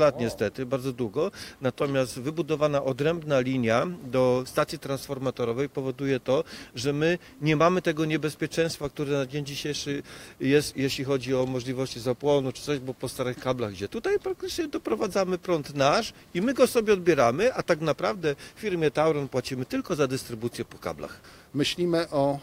lat niestety, bardzo długo, natomiast wybudowana odrębna linia do stacji transformatorowej powoduje to, że my nie mamy tego niebezpieczeństwa, które na dzień dzisiejszy jest, jeśli chodzi o możliwości zapłonu czy coś, bo po starych kablach gdzie. Tutaj praktycznie doprowadzamy prąd nasz i my go sobie odbieramy, a tak naprawdę firmie Tauron płacimy tylko za dystrybucję po kablach. Myślimy o